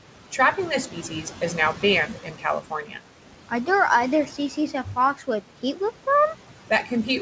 Trapping this species is now banned in California. Are there other species of fox would compete with them? That compete